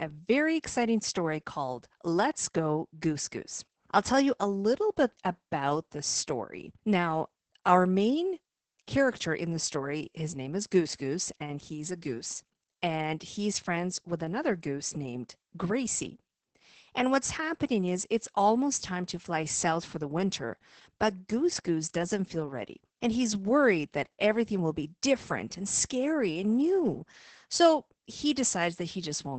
a very exciting story called Let's Go Goose Goose. I'll tell you a little bit about the story. Now, our main character in the story, his name is Goose Goose, and he's a goose. And he's friends with another goose named Gracie. And what's happening is it's almost time to fly south for the winter, but Goose Goose doesn't feel ready. And he's worried that everything will be different and scary and new. So he decides that he just won't